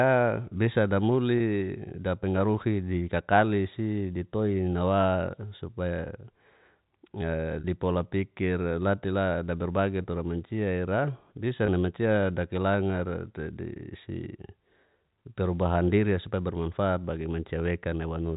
bisa damuli dapengaruhi dikakalisi sitoinawa supaya dipola pikir la te la daberbagai toran mancia ira disana mancia dakelangar perubahan diri'a supaya bermanfaat bagi amncia wekan nai wanu